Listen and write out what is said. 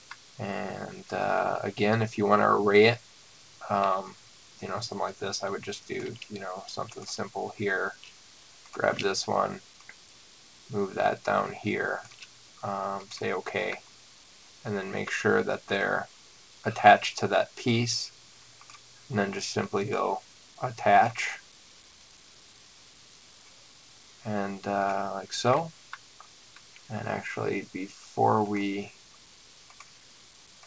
and uh, again if you want to array it um, you know something like this I would just do you know something simple here grab this one, move that down here, um, say OK, and then make sure that they're attached to that piece, and then just simply go attach, and uh, like so. And actually, before we,